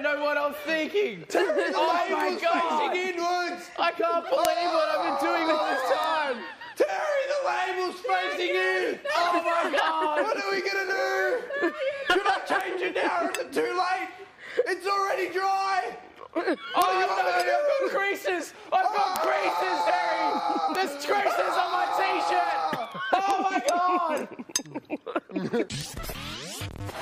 know what I'm thinking. Terry, the oh label's facing inwards. I can't believe what I've been doing all this oh, time. Terry, the label's facing in. Oh my God. What are we gonna do? Should I change it now is it too late? It's already dry. Oh, I've got creases. I've got ah. creases, Terry. There's creases on my t-shirt. Oh my God.